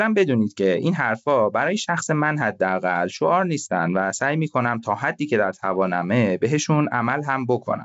بدونید که این حرفا برای شخص من حداقل شعار نیستن و سعی میکنم تا حدی که در توانمه بهشون عمل هم بکنم